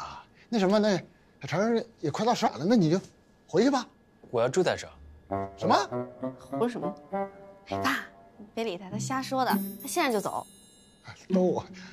了。那什么，那小陈也快到十了，那你就回去吧。我要住在这。什么？胡什么？爸，别理他，他瞎说的。他现在就走。逗我？